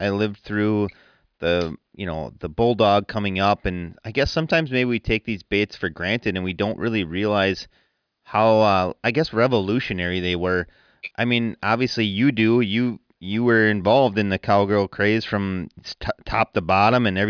I lived through the you know the bulldog coming up, and I guess sometimes maybe we take these baits for granted and we don't really realize how uh, I guess revolutionary they were. I mean, obviously you do. You you were involved in the cowgirl craze from t- top to bottom and